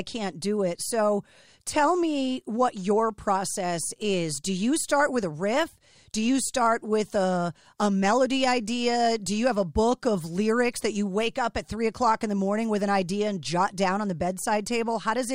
can't do it. So tell me what your process is. Do you start with a riff? Do you start with a, a melody idea? Do you have a book of lyrics that you wake up at three o'clock in the morning with an idea and jot down on the bedside table? How does